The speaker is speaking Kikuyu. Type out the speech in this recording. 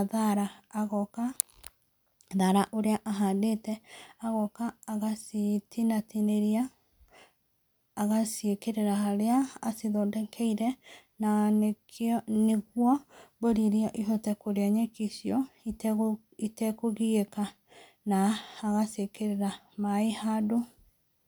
thara, agoka, thara ũrĩa ahandĩte, agoka agacitinatinĩria, agaciĩkĩrĩra harĩa acithondekeire, na nĩkĩo na nĩguo mbũri irĩa ihote kũrĩa nyeki cio, itekũgiĩka na agaciĩkĩrĩra maaĩ handũ.